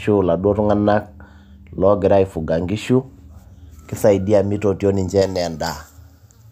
ashu iladuo tung'anak loogira aifuga inkishu kisaidia mitotio ninche enaa endaa.